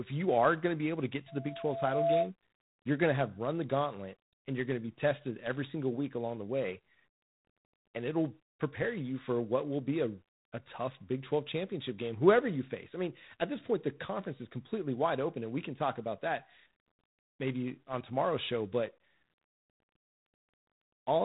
if you are going to be able to get to the Big 12 title game, you're going to have run the gauntlet and you're going to be tested every single week along the way. And it'll prepare you for what will be a a tough Big 12 championship game, whoever you face. I mean, at this point, the conference is completely wide open, and we can talk about that maybe on tomorrow's show, but all